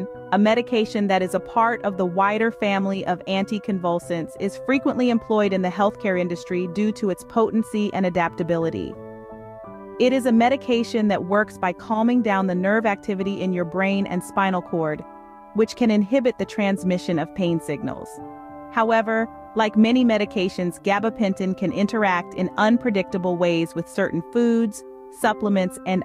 a medication that is a part of the wider family of anticonvulsants, is frequently employed in the healthcare industry due to its potency and adaptability. It is a medication that works by calming down the nerve activity in your brain and spinal cord, which can inhibit the transmission of pain signals. However, like many medications, gabapentin can interact in unpredictable ways with certain foods, supplements, and